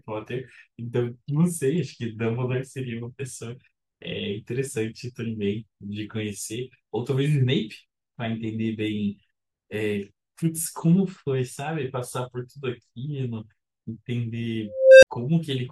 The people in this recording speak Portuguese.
Potter. Então, não sei, acho que Dumbledore seria uma pessoa é, interessante também de conhecer. Ou talvez Snape, para entender bem É, putz, como foi, sabe? Passar por tudo aquilo, entender como que ele